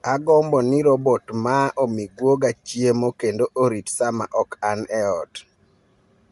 Agombo ni robot maa omi guoga chiemo kendo orit sama ok an ot